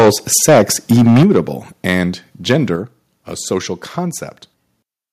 calls sex immutable and gender a social concept.